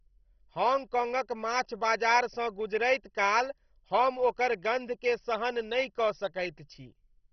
हॉन्गकॉन्गक माछ बाजारसँ गुजरैत काल हम ओकर गन्धकेँ सहन नहि कऽ सकैत छी।